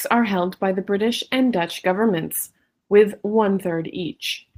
are held by the British and Dutch governments, with one-third each.